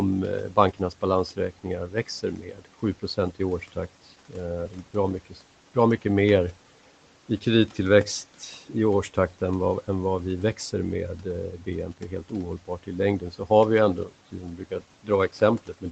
eh, bankernas balansräkningar växer med. 7 i årstakt. Eh, bra mycket, bra mycket mer i kredittillväxt i årstakt än vad, än vad vi växer med eh, BNP. Helt ohållbart i längden. Så har vi ändå, precis som vi brukar dra exemplet, men det måste